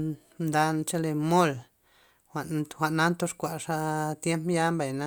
mdan chole mol, jwa'n jwa'na mdox kuan xa tiemp ya mbay na